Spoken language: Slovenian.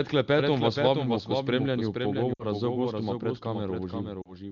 Pred klepetom vas vabimo k spremljanju pogovora z gostoma pred kamero v živo.